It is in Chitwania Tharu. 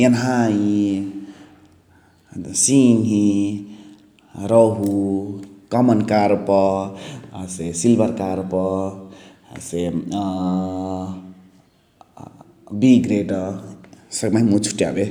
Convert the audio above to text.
एनहाइ, सिङहि, rohu, common carp हसे सिल्भर कर्प । हसे अ बिग्रेड सकबाही मुइ छुटियावे